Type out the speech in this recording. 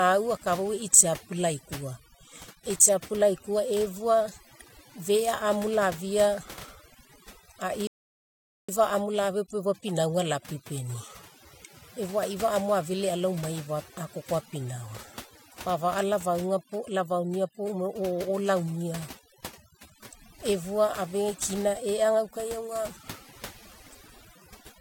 gau akafau e'i tsiapu laikua. E'i tsiapu laikua efua. fea amu lafia aifa amu lafiopui efua pinauga lapipenii. Efua aifa amu afii efua lai alao umai efua akoko apinauga. Afa'a lafaunia puo o'o la'umia efua afegai kina eagaukae auga,